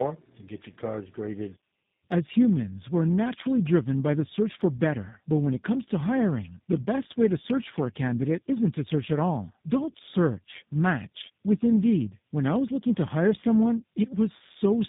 to get your cards graded. As humans, we're naturally driven by the search for better. But when it comes to hiring, the best way to search for a candidate isn't to search at all. Don't search, match with Indeed. When I was looking to hire someone, it was so